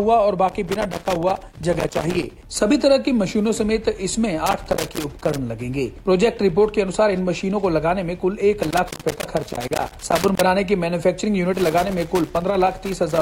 हुआ और बाकी बिना ढका हुआ जगह चाहिए सभी तरह की मशीनों समेत इसमें आठ तरह के उपकरण लगेंगे प्रोजेक्ट रिपोर्ट के अनुसार इन मशीनों को लगाने में कुल एक लाख रूपए का खर्च आएगा साबुन बनाने की मैन्युफैक्चरिंग यूनिट लगाने में कुल पंद्रह लाख तीस हजार